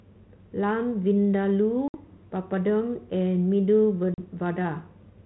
Lamb Vindaloo Papadum and Medu Vada